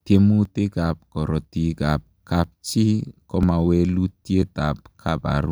Tiemutik ap korotik ap kapchii komawalutiet ap kabarunoik